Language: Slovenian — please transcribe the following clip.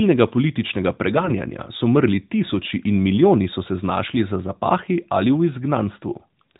nasilnega političnega preganjanja so umrli tisoči in milijoni so se znašli za zapahi ali v izgnanstvu.